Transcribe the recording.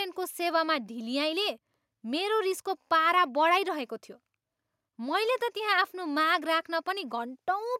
सेवामा ढिल्याइँले मेरो रिसको पारा बढाइरहेको थियो। मैले त त्यहाँ आफ्नो माग राख्न पनि घन्टौँ